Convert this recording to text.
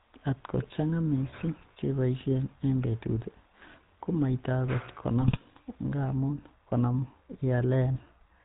at kochaanga missing kebaisheen eng betut ko maite akoot konom iyaleen